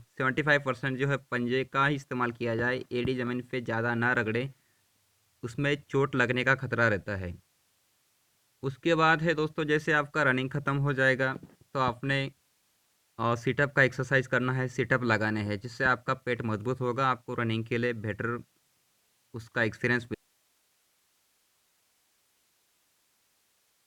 five percent जो है पंजे का ही इस्तेमाल किया जाए एडी ज़मीन पे ज़्यादा ना रगड़े उसमें चोट लगने का खतरा रहता है उसके बाद है दोस्तों जैसे आपका रनिंग ख़त्म हो जाएगा तो आपने सीटअप का एक्सरसाइज करना है सीटअप लगाने हैं जिससे आपका पेट मजबूत होगा आपको रनिंग के लिए बेटर उसका एक्सपीरियंस